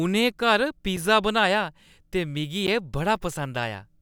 उʼनें घर पिज़्ज़ा बनाया ते मिगी एह् बड़ा पसंद आया।